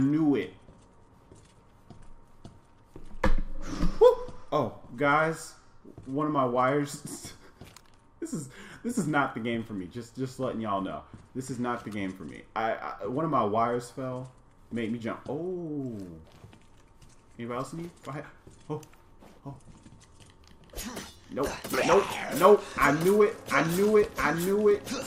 knew it. Woo. Oh, guys, one of my wires. this is this is not the game for me. Just just letting y'all know, this is not the game for me. I, I one of my wires fell, made me jump. Oh, anybody else need? Oh, oh, Nope. Nope. Nope. I knew it. I knew it. I knew it.